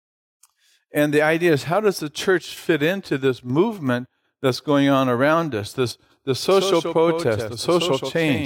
and the idea is how does the church fit into this movement that's going on around us, this, the social protest, the social change.